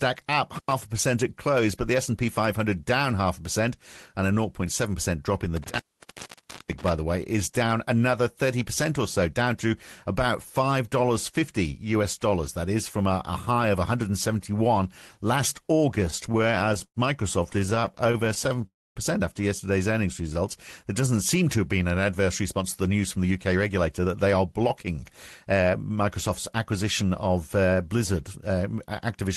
up half a percent at close, but the S&P 500 down half a percent and a 0.7% drop in the by the way, is down another 30% or so, down to about $5.50 US dollars. That is from a, a high of 171 last August, whereas Microsoft is up over 7% after yesterday's earnings result results. There doesn't seem to have been an adverse response to the news from the UK regulator that they are blocking uh, Microsoft's acquisition of uh, Blizzard, uh, Activision